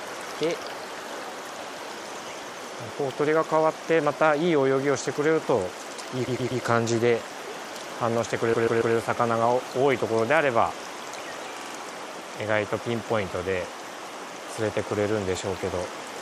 ってこう鳥が変わってまたいい泳ぎをしてくれるといい感じで反応してくれる魚が多いところであれば意外とピンポイントで釣れてくれるんでしょうけどい